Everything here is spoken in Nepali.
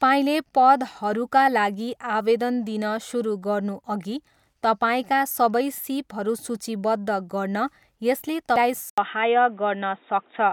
तपाईँले पदहरूका लागि आवेदन दिन सुरु गर्नुअघि तपाईँका सबै सिपहरू सूचीबद्ध गर्न यसले तपाईँलाई सहाय गर्न सक्छ।